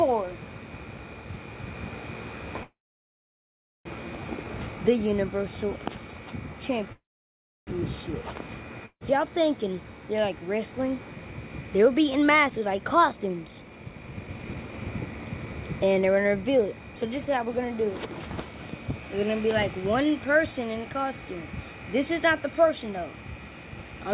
for the Universal Championship. And y'all, if y'all thinking, they're like wrestling. They were beating masters like costumes. And they're gonna reveal it. So this is how we're gonna do it. We're gonna be like one person in costume. This is not the person though. I'm